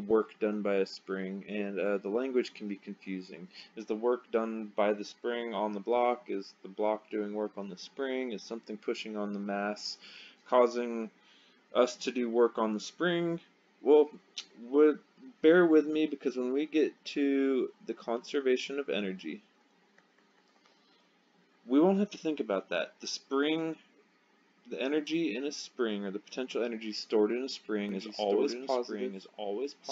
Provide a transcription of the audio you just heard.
work done by a spring, and uh, the language can be confusing. Is the work done by the spring on the block? Is the block doing work on the spring? Is something pushing on the mass causing us to do work on the spring? Well, would, bear with me because when we get to the conservation of energy, we won't have to think about that. The spring the energy in a spring or the potential energy stored in a spring is always positive